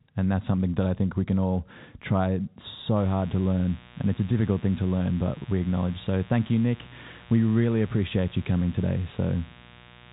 and that's something that I think we can all try so hard to learn, and it's a difficult thing to learn, but we acknowledge. So thank you, Nick. We really appreciate you coming today. So.